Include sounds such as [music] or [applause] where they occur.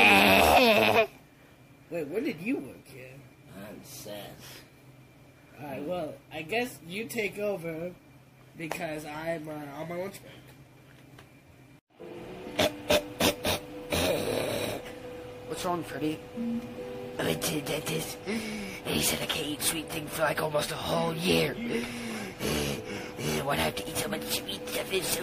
out. [laughs] Wait, when did you work here? I'm sad. All right. Well, I guess you take over because I'm uh, on my lunch break. What's wrong, Freddy? I went to the dentist, and he said I can't eat sweet things for like almost a whole year. Uh, uh, why do I have to eat so much sweet stuff? It's so